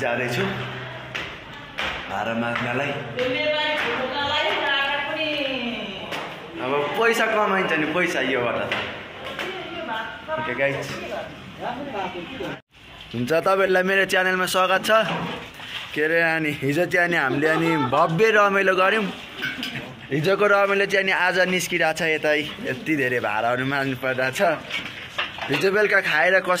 जाँदैछु भाडा माग्नलाई अब पैसा कमाइन्छ नि पैसा योबाट त गाइज हुन्छ तपाईँहरूलाई मेरो च्यानलमा स्वागत छ के अरे अनि हिजो चाहिँ अनि हामीले अनि भव्य रमाइलो गऱ्यौँ हिजोको रमाइलो चाहिँ अनि आज निस्किरहेको छ यतै यति धेरै भाडाहरू माग्नु पर्दा छ हिजो बेलुका खाएर कसैले